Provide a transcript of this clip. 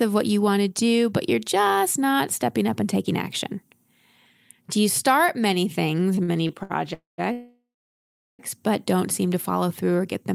of what you want to do, but you're just not stepping up and taking action? Do you start many things, many projects, but don't seem to follow through or get them